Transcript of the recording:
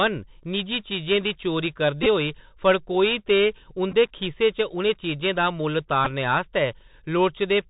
निक्की चीजें दी चोरी करदे होई फड़कोए ते उंʼदे खीसे च उ'नें चीजें दा मुल्ल तारने आस्तै लोड़चदे